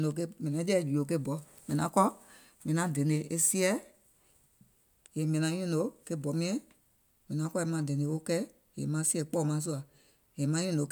ke bɔ, mìŋ naŋ kɔ̀ mìŋ naŋ dènè e sieɛ̀, yèè mìŋ naŋ nyùnò ke bɔ miɛ̀ŋ yèè maŋ kɔ̀ maŋ dènè wo kɛì yèè maŋ sìè kpɔ̀ɔ̀maŋ sùà, yèè maŋ nyùnò